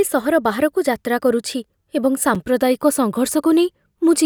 ସହର ବାହାରକୁ ଯାତ୍ରା କରୁଛି ଏବଂ ସାମ୍ପ୍ରଦାୟିକ ସଙ୍ଘର୍ଷକୁ ନେଇ ମୁଁ